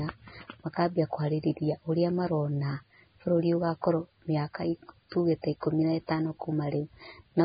makambia kwarĩrĩria ũrĩa marona bũrũri ũgakorwo mĩaka tuuge ta ikũmi na ĩtano kuuma rĩu, na